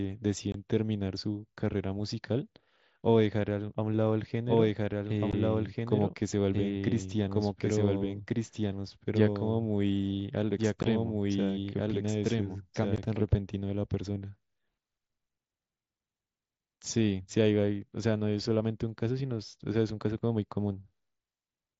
deciden terminar su carrera musical o dejar al- a un lado el género, eh, como que se vuelven cristianos, pero ya como muy al extremo. O sea, ¿qué opina de ese cambio tan repentino de la persona? Sí, sí, hay, hay, o sea, no es solamente un caso, sino, es- o sea, es un caso como muy común.